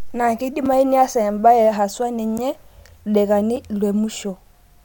Na keidimayu niasa embaye haswa ninye ildaikani lemusho